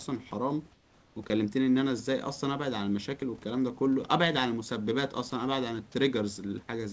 اصلا حرام وكلمتني ان انا ازاي اصلا ابعد عن المشاكل والكلام ده كله ابعد عن المسببات اصلا ابعد عن التريجرز لحاجه